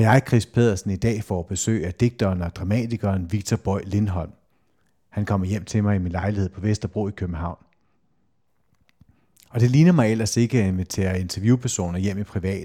jeg, Chris Pedersen, i dag får besøg af digteren og dramatikeren Victor Bøj Lindholm. Han kommer hjem til mig i min lejlighed på Vesterbro i København. Og det ligner mig ellers ikke at invitere interviewpersoner hjem i privaten,